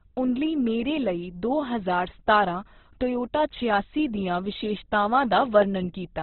ਉਨਲੀ ਮੇਰੇ ਲਈ ਦੋ ਹਜ਼ਾਰ ਸਤਾਰਾਂ ਟੋਯੋਟਾ ਛਿਆਸੀ ਦੀਆਂ ਵਿਸ਼ੇਸ਼ਤਾਵਾਂ ਦਾ ਵਰਣਨ ਕੀਤਾ।